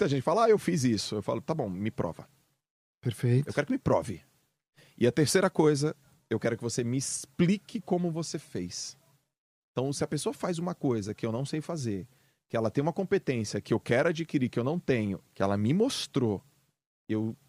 gente que fala, ah, eu fiz isso. Eu falo, tá bom, me prova. Perfeito. Eu quero que me prove. E a terceira coisa, eu quero que você me explique como você fez. Então, se a pessoa faz uma coisa que eu não sei fazer, que ela tem uma competência que eu quero adquirir, que eu não tenho, que ela me mostrou, eu.